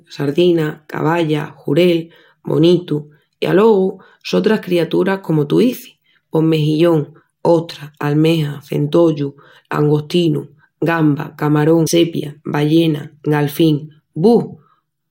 sardina, cavalla, xurel, bonitu,. I alogu sotras criaturas comu tú izis: pos mexillón, ostra, almeja, centollu, langostinu, gamba, camarón, sepia, ballena, galfín, bu!